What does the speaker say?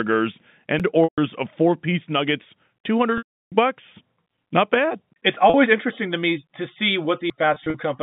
burgers and orders of four piece nuggets, 230 bucks. Not bad. It's always interesting to me to see what these fast food